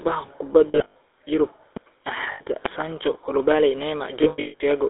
Kheybaha Kubaxa Yurub Axad: Sancho, Koulibaly, Neymar, Jovic, Thiago